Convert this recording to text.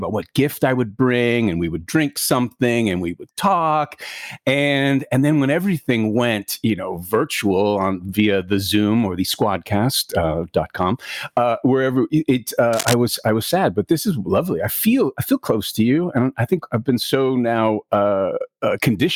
about what gift I would bring, and we would drink something and we would talk. And and then when everything went, you know, virtual on via the Zoom or the squadcast.com, uh, uh, wherever it, it uh, I was I was sad. But this is is lovely. I feel I feel close to you, and I think I've been so now uh, uh, conditioned